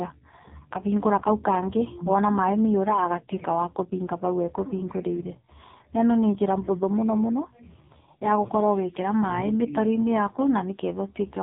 akahingũra kaũ kangĩ wona maĩ maiyũra agatuika wakũhinga haũ ekũhingũriire, na ĩno nĩ njĩra hũthũ mũno mũno yagũkorwo ũgĩkĩra maĩ mĩtaroinĩ yaku na nĩgetha ũtuĩke